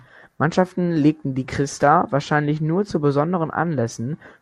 Mannschaften legten die "Crista" wahrscheinlich nur zu besonderen Anlässen